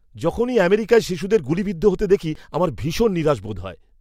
যখনই আমেরিকায় শিশুদের গুলিবিদ্ধ হতে দেখি আমার ভীষণ নিরাশ বোধ হয়।